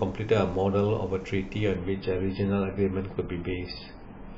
completed a model of a treaty on which a regional agreement could be based